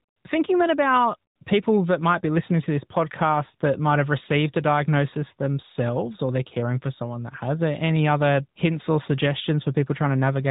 Thinking then about people that might be listening to this podcast that might have received a diagnosis themselves or they're caring for someone that has it. Any other hints or suggestions for people trying to navigate